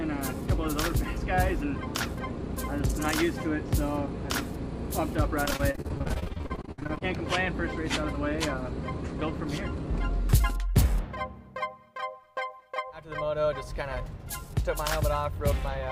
and a couple of those other fast guys, and I'm just not used to it, so I pumped up right away. But you know, I can't complain. First race out of the way, uh, built from here. After the moto, just kind of took my helmet off, rode my uh,